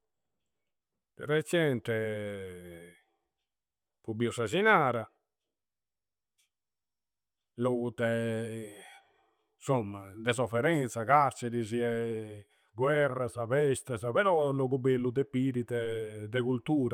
De recente appu biu s'Asinara. Logu de insomma, de sofferenza. Carcerisi e guerrasa, pestasa. Però logu bellu de biri, de de cultura,